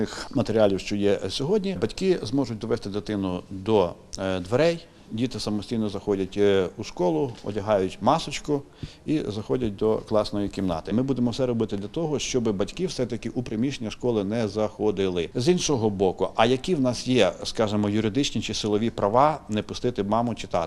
матеріалів, що є сьогодні, батьки зможуть довести дитину до е, дверей діти самостійно заходять е, у школу, одягають масочку і заходять до класної кімнати. Ми будемо все робити для того, щоб батьки все-таки у приміщення школи не заходили. З іншого боку, а які в нас є, скажімо, юридичні чи силові права не пустити маму чи тата?